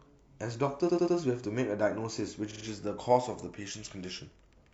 as doctors we have to make A diagnosis which is the cause of the patient's condition